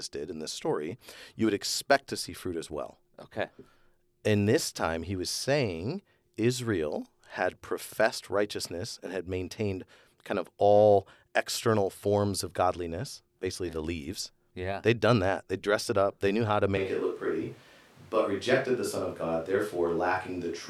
did in this story, you would expect to see fruit as well. Okay. And this time he was saying Israel had professed righteousness and had maintained kind of all external forms of godliness, basically the leaves. Yeah. They'd done that. They dressed it up. They knew how to make it look pretty, but rejected the Son of God, therefore lacking the true